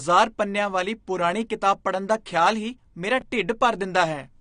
ਹਜ਼ਾਰ ਪੰਨਿਆਂ ਵਾਲੀ ਪੁਰਾਣੀ ਕਿਤਾਬ ਪੜ੍ਹਨ ਦਾ ਖਿਆਲ ਹੀ ਮੇਰਾ ਢਿੱਡ ਭਰ ਦਿੰਦਾ ਹੈ